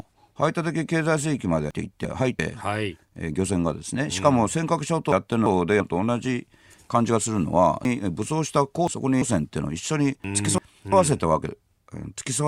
排他的経済水域まで入っていって、はい、え漁船がですねしかも尖閣諸島でやってるのと同じ感じがするのはそこに武装した航船っていうのを一緒に付き添わせたわけ、付き添